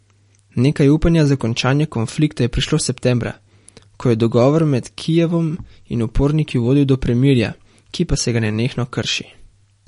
Nekaj upanja za končanje konflikta je prišlo septembra, ko je dogovor med Kijevom in uporniki vodil do premirja, ki pa se ga nenehno krši.